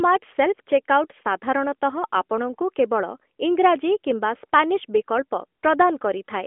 self checkout' ସାଧାରଣତଃ ଆପଣଙ୍କୁ କେବଳ ଇଂରାଜୀ କିମ୍ବା ସ୍ପେନିଶ ବିକଳ୍ପ ପ୍ରଦାନ କରିଥାଏ